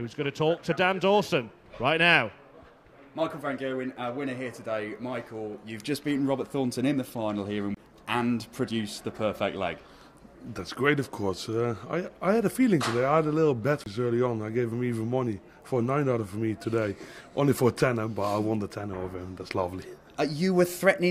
who's going to talk to Dan Dawson right now. Michael van Gerwen, our uh, winner here today. Michael, you've just beaten Robert Thornton in the final here in and produced the perfect leg. That's great, of course. Uh, I, I had a feeling today. I had a little bet for early on. I gave him even money for a 9 out of me today. Only for a tenner, but I won the tenner over him. That's lovely. Uh, you were threatening